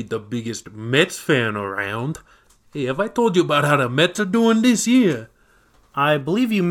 the biggest Mets fan around. Hey, have I told you about how the Mets are doing this year? I believe you